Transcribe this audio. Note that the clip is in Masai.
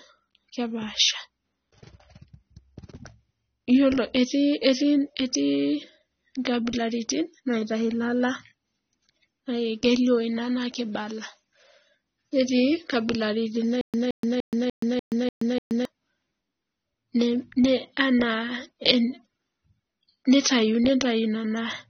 kepaasha iyiolo etii nkabilaritin naitayiu ilala naa keiou inaa naa keibala netii inkabilaritin anaa neitayu